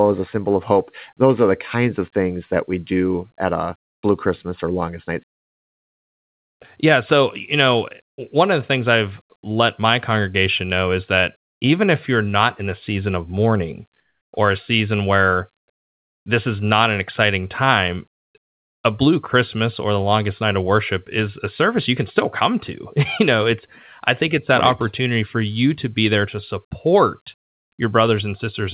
as a symbol of hope. Those are the kinds of things that we do at a Blue Christmas or Longest nights. Yeah. So, you know, one of the things I've let my congregation know is that even if you're not in a season of mourning or a season where this is not an exciting time, a blue christmas or the longest night of worship is a service you can still come to you know it's i think it's that right. opportunity for you to be there to support your brothers and sisters